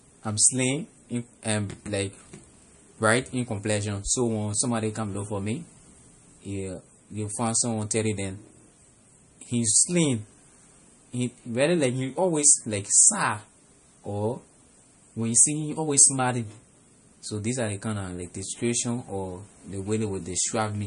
I'm slim in- and like bright in complexion so when somebody come look for me yeah you will find someone telling them he's slim he really like always like sad or when you see him always smiling so these are the kinda like description or ley way ley will describe me